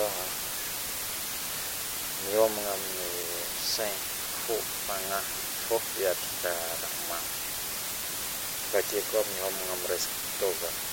aloha miomagna signy fagnahy fo fao hiatrika raha mafy avakeo kao miomagna aminy resaka fitovagna